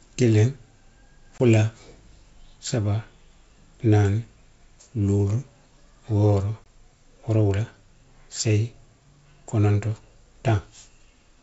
Kiliŋ, fula, saba, naani, luulu, wooro, woorowula, seyi, konoto, taŋ.